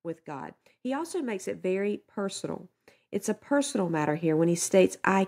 with God. He also makes it very personal. It's a personal matter here when he states, I